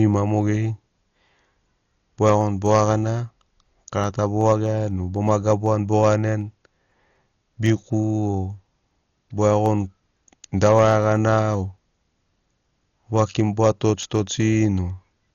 maki mogeri. Bo iagoni boga gana karata bovagiani o boma gabuani bo ganiani biku o bo iagoni kone gana o bo a toch tochini o